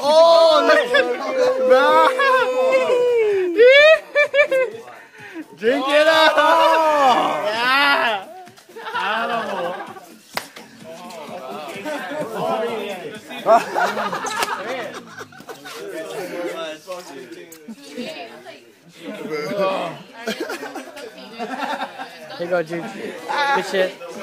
Oh look at oh, Drink it up. Yeah. Animal. Oh, yeah. Here you go, Juju. Good shit.